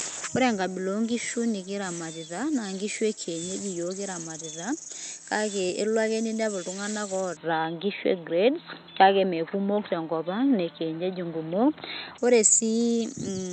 Ore enkabila onkishu nikiramatita, na inkshu ekienyeji yiok kiramatita. Kake elo ake ninepu iltung'anak oota nkishu e grade ,kake mekumok tenkop ang',ne kienyeji nkumok. Ore si